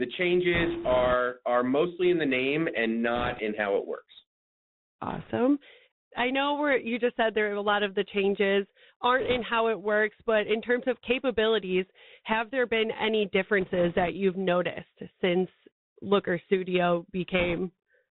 the changes are are mostly in the name and not in how it works. Awesome. I know where you just said there are a lot of the changes aren't in how it works, but in terms of capabilities, have there been any differences that you've noticed since Looker Studio became